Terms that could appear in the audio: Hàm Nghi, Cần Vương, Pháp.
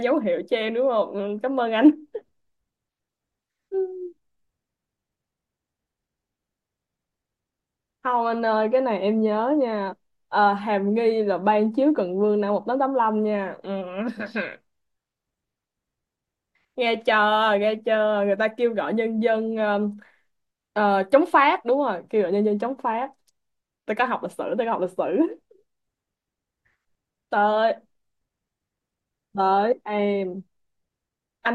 dấu hiệu cho em đúng không Ừ, cảm ơn anh không anh ơi cái này em nhớ nha Ờ, Hàm Nghi là ban chiếu Cần Vương năm 1985 nha ừ. nghe chờ nghe chờ người ta kêu gọi nhân dân ờ, ờ, chống Pháp đúng rồi kêu gọi nhân dân chống Pháp tôi có học lịch sử tôi có học lịch sử tới tới em anh